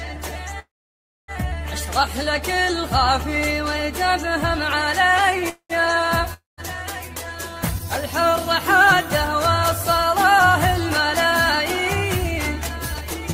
اشرح لك الخافي وتفهم على